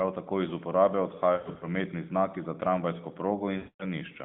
Prav tako iz uporabe odhajajo prometni znaki za tramvajsko progo stranišča.